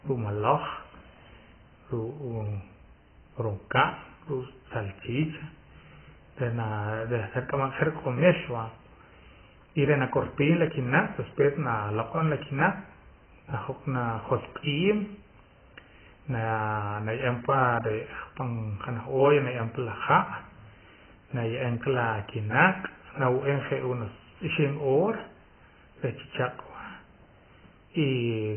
ruu' maloj ru'uu moroonka' ruu' salchicha reh na reh rik'amam ka riq'omil va y reh nakorpii la kinaq' peet naloq'om la kinaq' najosq'iim naa naye'em pa re' pan junaj olla naye'em pa la ha' naye'em qa la kinaq' nawe'eem je' unos ixib' hora reh chichaq' wa y